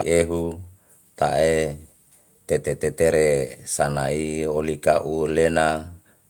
ehu ta'e tete tetere sanaio olika lena